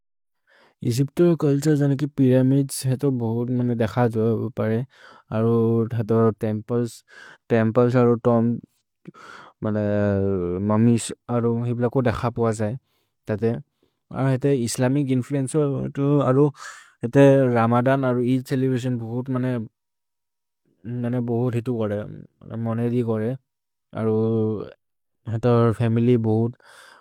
Egypt culture जनकि pyramids हेतो बहुत् मने देख जो उपरे अरो हेतो तेम्पेल्स्। तेम्पेल्स् अरो तेर्म् ममिस् अरो हिप्लको देख पोअ जये तते, अरो हेते इस्लमिच् इन्फ्लुएन्चे हो। अरो हेते रमदन् अरो एइद् चेलेब्रतिओन् बहुत् मने मने बहुत् हितु गरे। मने दि गरे अरो हेतो फमिल्य् बहुत्,